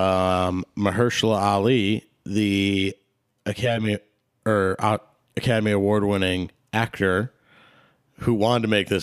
um, Mahershala Ali, the Academy or uh, Academy Award winning actor who wanted to make this